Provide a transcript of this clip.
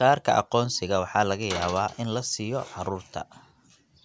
Kaarka aqoonsiga waxa laga yaabaa in la siiyo carruurta.